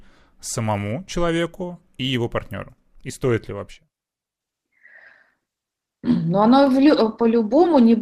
самому человеку, и его партнеру. И стоит ли вообще? Но оно по-любому не